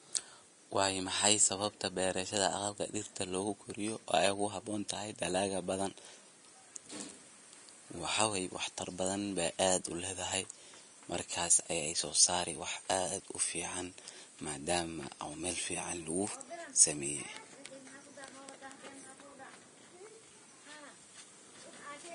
Waa maxay sababta beerashada aqalka dirta lugu koriyo aay ugu haboon tahay dalaga badan, waxaa waye wax tar badan beey aad uledahay, markaas ayeey soo saari wax aad ufican, madaama oo meel fican lugu sameeye.